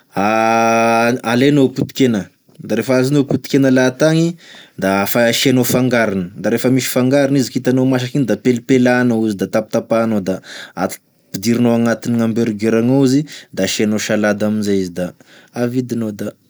alainao potikena da refa azonao potikena lahatagny da afa asianao fangarony, da refa misy fangarony izy k'itanao masaky igny da pelipelahanao izy da tapatapahanao da ap- ampidirinao agnatin'ny hamburger gnao izy da asianao salady amizay izy da avidinao da